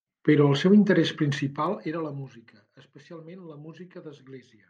Però el seu interès principal era la música, especialment la música d'església.